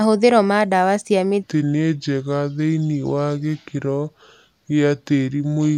Mahũthĩro ma ndawa cia mĩtĩ nĩ njega thĩinĩ wa gĩkĩro gĩa tĩri mũigũ